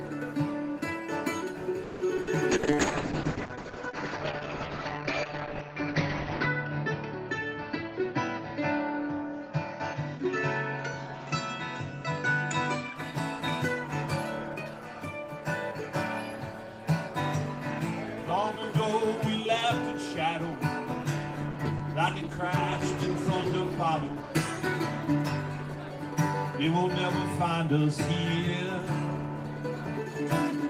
They will never find us here